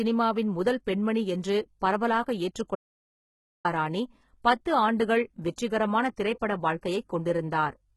சினிமாவின் முதல் பெண்மணி என்று பரவலாக ஏற்றுக்கொள்ளப்பட்ட ராணி பத்து ஆண்டுகள் வெற்றிகரமான திரைப்பட வாழ்க்கையைக் கொண்டிருந்தார்.